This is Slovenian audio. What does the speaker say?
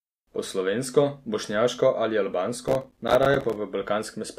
Po slovensko, bošnjaško ali albansko, najraje pa v balkanskem